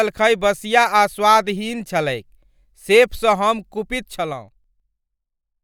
जलखै बसिया आ स्वादहीन छलैक शेफ सँ हम कुपित छलहुँ।